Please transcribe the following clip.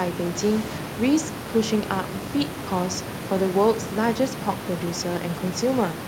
by Beijing risk pushing up feed cost for the world's largest pork producer and consumer